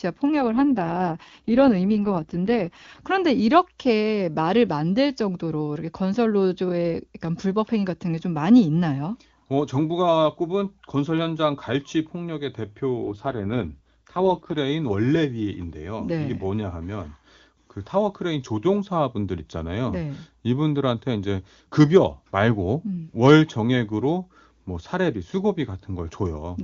폭력을 한다 이런 의미인 것 같은데 그런데 이렇게 말을 만들 정도로 이렇게 건설 노조의 약간 불법 행위 같은 게 좀 많이 있나요? 어, 정부가 꼽은 건설 현장 갈치 폭력의 대표 사례는 타워 크레인 원래 위인데요. 네. 이게 뭐냐 하면 그 타워 크레인 조종사분들 있잖아요. 네. 이분들한테 이제 급여 말고 음. 월 정액으로 뭐 사례비, 수고비 같은 걸 줘요.